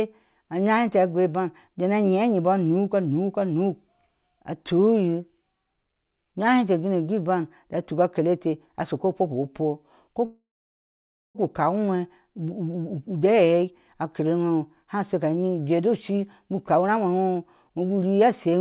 a ŋyahin i nteh a goi ibin a je na yi ayibɔɔ anuk anuk anuk, atuu yir yahn tea gune gɔɔ iban iyɔɔ ituk a kele teh asɔo ko kpupu ko gu kau uŋwe de eile akele nɔɔ ha shoke agin ujee do shi ju kau iram ewɔɔ wɔɔ bik u ri iye a sho a